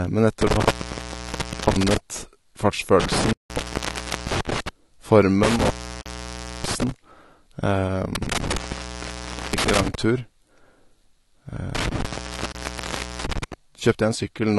Men etter savnet fartsfølelsen formen etter tur, kjøpte jeg en sykkel